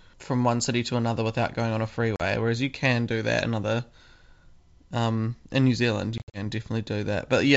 from one city to another without going on a freeway, whereas you can do that in other. Um, in New Zealand, you can definitely do that. But yeah,